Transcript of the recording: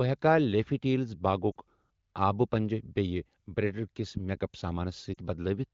بہٕ ہیٚکا لیٖفی ٹیلز باغُک آبہٕ پنٛبچھ بییٚہِ بریٚنڑ کِس میکَپ سامانس سۭتۍ بدلٲوَتھ؟